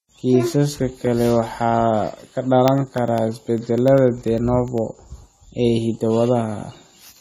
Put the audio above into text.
Kiisaska kale waxay ka dhalan karaan isbeddellada de novo (isbeddellada cusub) ee hidda-wadaha.